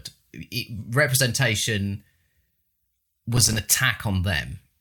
It, representation was an attack on them,